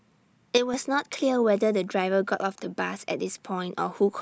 IT was not clear whether the driver got off the bus at this point or who